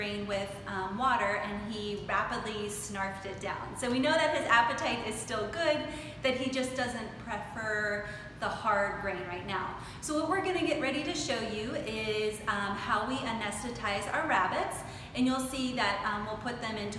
grain with um, water and he rapidly snarfed it down. So we know that his appetite is still good, that he just doesn't prefer the hard grain right now. So what we're gonna get ready to show you is um, how we anesthetize our rabbits. And you'll see that um, we'll put them into